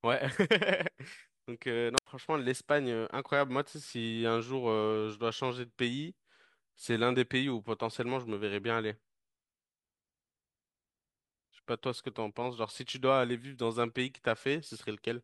Ouais. Donc euh, non, franchement, l'Espagne, euh, incroyable. Moi, tu sais, si un jour euh, je dois changer de pays, c'est l'un des pays où potentiellement je me verrais bien aller. Je sais pas toi ce que t'en penses. Genre, si tu dois aller vivre dans un pays qui t'a fait, ce serait lequel?